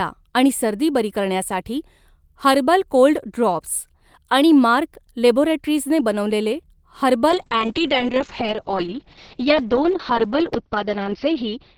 आणि सर्दी बरी करण्यासाठी हर्बल कोल्ड ड्रॉप्स आणि मार्क लॅबोरेटरीजने बनवलेले herbal anti dandruff hair oil या दोन हर्बल उत्पादनांचेही